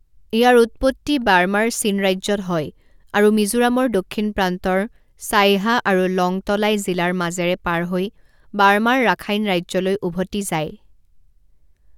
ইয়াৰ উৎপত্তি বাৰ্মাৰ চিন ৰাজ্যত হয় আৰু মিজোৰামৰ দক্ষিণ প্ৰান্তৰ ছাইহা আৰু লংটলাই জিলাৰ মাজেৰে পাৰ হৈ বাৰ্মাৰ ৰাখাইন ৰাজ্যলৈ উভতি যায়।